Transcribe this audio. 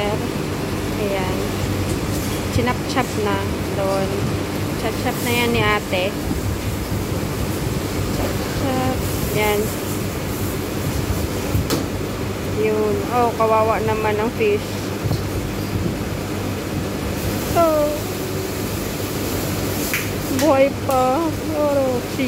Ayan. Chinap-chap na doon. Chap-chap na yan ni ate. Chap-chap. Yan. Yun. Oh, kawawa naman ang fish. So, buhay pa. Oh, si.